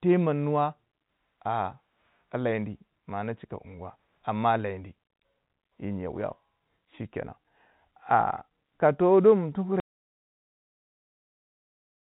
te mun nuwa a a lendi ma ana chika anguwa amma lendi yi nyiyau wiya shikenan, a ka pero don tukure